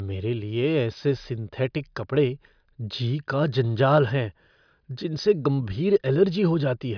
मेरे लिए ऐसे सिंथेटिक कपड़े जी का जंजाल हैं जिनसे गंभीर अलर्जी हो जाती है।